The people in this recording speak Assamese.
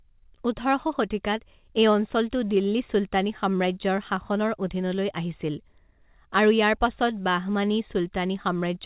ওঠৰ শ শতিকাত এই অঞ্চলটো দিল্লী চুলতানী সাম্ৰাজ্যৰ শাসনৰ অধীনলৈ আহিছিল, আৰু ইয়াৰ পাছত বাহমানি চুলতানী সাম্ৰাজ্যৰ